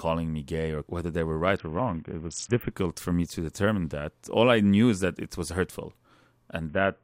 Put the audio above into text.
calling me gay or whether they were right or wrong it was difficult for me to determine that all i knew is that it was hurtful and that